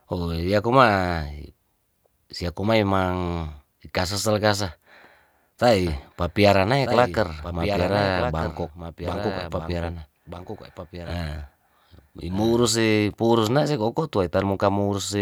Oyakuma'a siakuma memang ikasal kase tei papiara nae kelaker mapiara bangkok, bangkok kwa papiarana haa nimourusna pourusna si kokot tuetan ni komuur